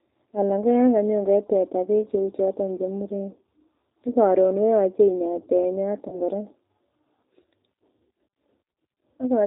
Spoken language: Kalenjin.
anan ko yan kanyokoe teta beek cheuvhoton chemuren ko koron ko yoche inyaa tenyatoton kora ak